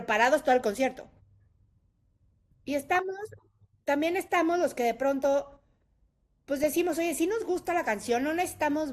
parados todo el concierto. Y estamos, también estamos los que de pronto, pues decimos, oye, si nos gusta la canción, no necesitamos